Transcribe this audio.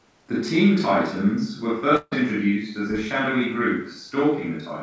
The Team Titans were first introduced as a shadowy group stalking the